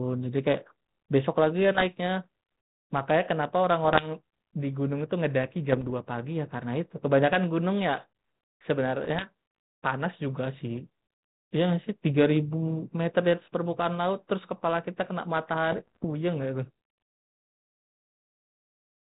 Jadi kayak besok lagi ya naiknya. Makanya kenapa orang-orang di gunung itu ngedaki jam 2 pagi ya karena itu. Kebanyakan gunung ya sebenarnya panas juga sih. Iya nggak sih? tiga ribu meter di atas permukaan laut terus kepala kita kena matahari, puyeng ya